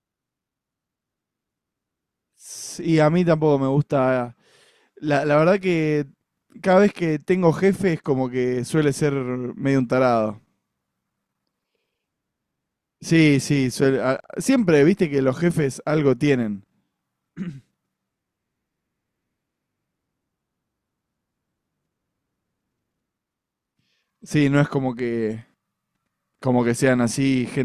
Sí, a mí tampoco me gusta. La, la verdad que cada vez que tengo jefes, como que suele ser medio un tarado. Sí, sí, suele- a- siempre, viste que los jefes algo tienen. Sí, no es como que, como que sean así, gente